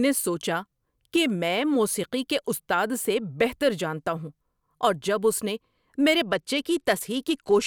نے سوچا کہ میں موسیقی کے استاد سے بہتر جانتا ہوں اور جب اس نے میرے بچے کی تصحیح کی کوشش